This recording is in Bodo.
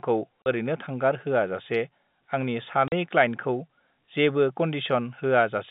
ओरैनो थांगार होआ जासे आंनि सानै क्लाइन्थखौं जेबो कनडिसन होआ जासे